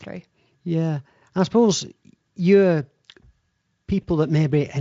through. Yeah. I suppose you're people that maybe